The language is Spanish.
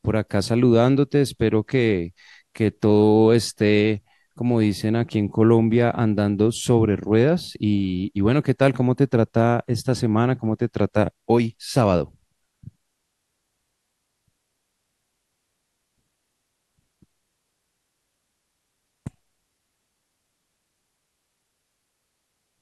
Por acá saludándote, espero que, que todo esté, como dicen aquí en Colombia, andando sobre ruedas. Y, y bueno, ¿qué tal? ¿Cómo te trata esta semana? ¿Cómo te trata hoy, sábado?